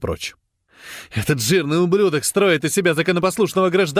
прочь. Этот жирный ублюдок строит из себя законопослушного